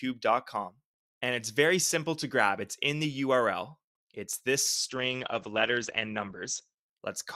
And it's very simple to grab. It's in the URL. It's this string of letters and numbers. Let's